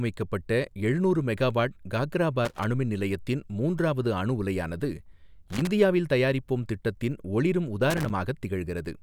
வடிவமைக்கப்பட்ட எழுநூறு megawatt Kakrapar அணு மின் நிலையத்தின் மூன்றாவது அணு உலையானது, இந்தியாவில் தயாரிப்போம் திட்டத்தின் ஔிரும் உதாரணமாகத் திகழ்கிறது.